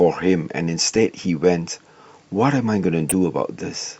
him and instead he went what am I doing about this